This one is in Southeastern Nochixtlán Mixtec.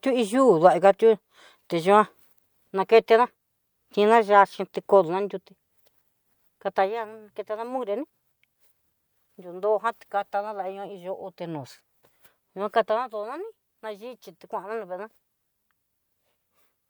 atió iin yu'u katió, te yuan naketená chinayá'a chen tekodoná an yuté, katajian chetena mugre ní, nrio yo'o jan katá ngalaña iin yoo te nos niukala ndo ná ni, naxhichi te kuana noveena